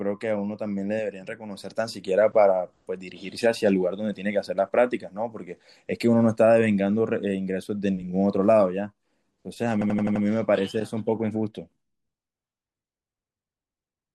creo que a uno también le deberían reconocer tan siquiera para pues, dirigirse hacia el lugar donde tiene que hacer las prácticas, ¿no? Porque es que uno no está devengando re- eh, ingresos de ningún otro lado, ¿ya? Entonces a mí me parece eso un poco injusto.